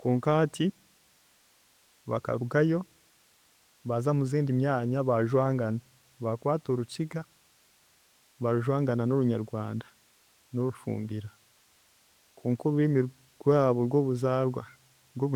Kwonka hati bakarugayo baaza muzindi myaanya baajwaangana bakwata orukiga baarujwanganya norunyarwanda norufumbira kwonka orurimi rwaabo rwobuzaarwa